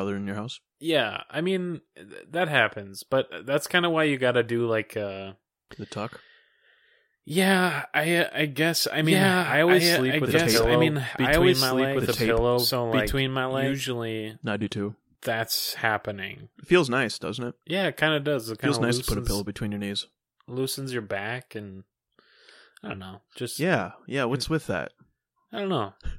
other than your house yeah, I mean th- that happens, but uh, that's kind of why you got to do like uh the tuck. Yeah, I I guess I mean I always sleep with The a tape. pillow between my legs, so like usually I do too. that's happening. It feels nice, doesn't it? Yeah, it kind of does. It It feels nice to put a pillow between your knees. loosens your back, and I don't know, just Yeah, yeah. What's hmm. with that? I don't know.